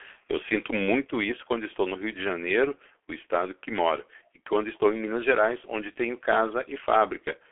Eu sinto muito isso quando estou no Rio de Janeiro, o estado que moro, e quando estou em Minas Gerais, onde tenho casa e fábrica,